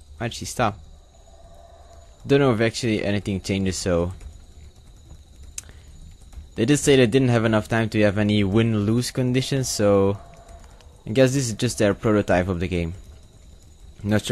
why'd she stop? Don't know if actually anything changes, so... They did say they didn't have enough time to have any win-lose conditions, so... I guess this is just their prototype of the game. Not sure